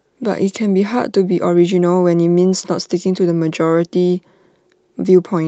but IT can be hard to be original when IT means not sticking to the majority viewpoint